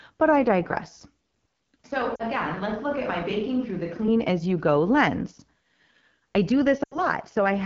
But I digress. So, again, let's look at my baking through the clean as you go lens. I do this a lot, so I